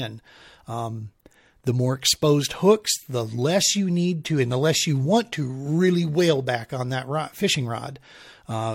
in. Um, the more exposed hooks, the less you need to and the less you want to really whale back on that rod, fishing rod, uh,